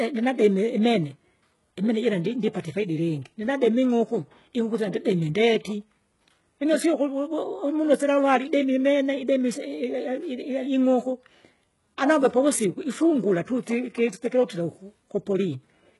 ndinadimi imene, imene jira ndi- ndipata ifaida ilingi ndinademe ing'uku, ing'uku sila ndidemie ndeti. Lino sio ukuwuluwu uvmuno sila ulwalidimi imene, ibene isi- iyaya iliya ing'uku, anavepo uvusiku, ifungura tu siki sikilotila uku kuolini.